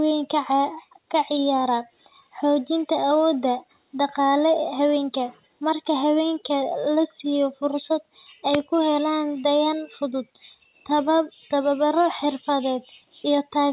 weyn ka ciyaaraa xoojinta awoodda dhaqaale ee haweenka. Marka haweenka la siiyo fursado ay ku helaan deyn fudud, tababaro xirfadeed, iyo